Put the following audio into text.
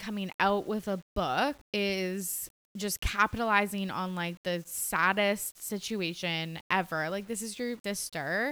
coming out with a book is just capitalizing on like the saddest situation ever. Like this is your sister